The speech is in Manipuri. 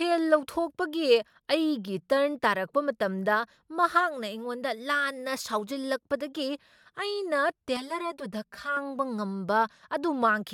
ꯁꯦꯜ ꯂꯧꯊꯣꯛꯄꯒꯤ ꯑꯩꯒꯤ ꯇꯔꯟ ꯇꯥꯔꯛꯄ ꯃꯇꯝꯗ ꯃꯍꯥꯛꯅ ꯑꯩꯉꯣꯟꯗ ꯂꯥꯟꯅ ꯁꯥꯎꯖꯤꯜꯂꯛꯄꯗꯒꯤ ꯑꯩꯅ ꯇꯦꯜꯂꯔ ꯑꯗꯨꯗ ꯈꯥꯡꯕ ꯉꯝꯕ ꯑꯗꯨ ꯃꯥꯡꯈꯤ꯫